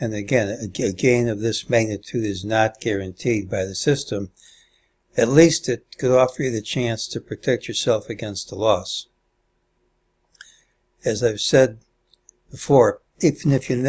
and again, a gain of this magnitude is not guaranteed by the system, at least it could offer you the chance to protect yourself against a loss. As I've said before, even if you